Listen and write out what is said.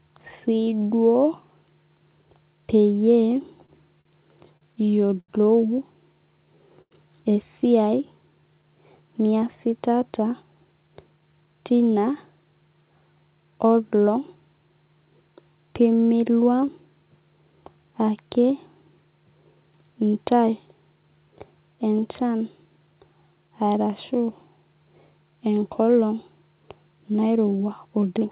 si duo peyie iyolou esiai niasitata tina olong pemiluam ake ntae enchan arashu enkolong nairowua oleng.